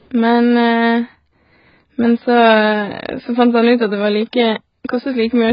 men Men så så fant han ut at det var like kostet like mye